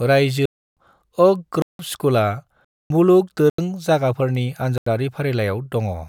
रायजोआव Oak Grove स्कूलआ मुलुग दोरों जायगाफोरनि आनजादारि फारिलाइयाव दङ'।